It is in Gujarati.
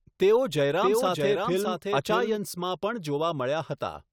તેઓ જયરામ સાથે ફિલ્મ 'અચાયંસ' માં પણ જોવા મળ્યા હતા.